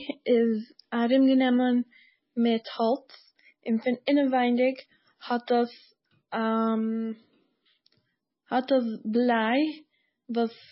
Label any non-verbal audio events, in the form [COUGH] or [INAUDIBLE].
איז ארומגענומען מיט האלץ און פון אינעווייניג האט עס [HESITATION] האט עס בליי וואס